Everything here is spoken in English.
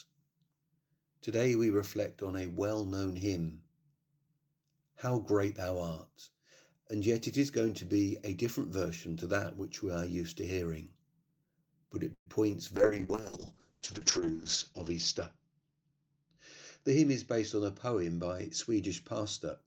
Today we reflect on a well known hymn, How Great Thou Art, and yet it is going to be a different version to that which we are used to hearing, but it points very well to the truths of Easter. The hymn is based on a poem by Swedish pastor